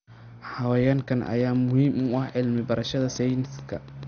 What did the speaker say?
Xayawaankan ayaa muhiim u ah cilmi baarista sayniska.